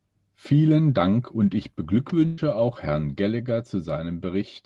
Vielen Dank, und ich beglückwünsche auch Herrn Gallagher zu seinem Bericht.